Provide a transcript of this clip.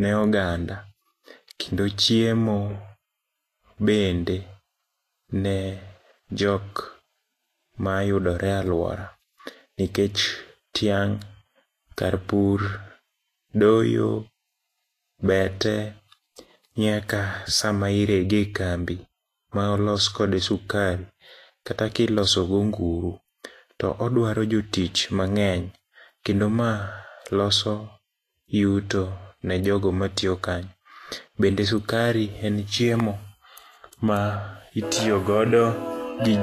ne oganda, kendo chiemo bende ne jok mayudore aluora, nikech tyang' kar pur, doyo, bete nyaka sama irege kambi maolos kode sukari, kata kilosogo nguru, to odwaro jotich mang'eny, kendo ma loso yuto nejogo matiyo kanyo. Bende sukari en chiemo ma itiyogodo gi